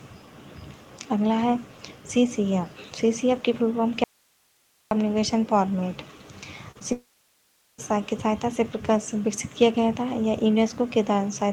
अगला है C C F C C F की फुल फॉर्म क्या कम्युनिकेशन फॉर्मेट सी किस की सहायता से विकसित किया गया था यह यूनेस्को की सहायता